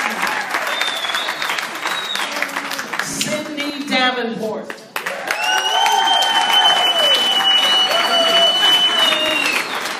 Sydney Davenport.